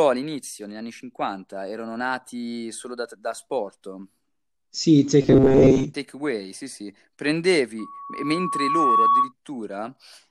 all'inizio, negli anni 50, erano nati solo da, da sport. Sì, Take away, sì, sì. Prendevi, m- mentre loro addirittura,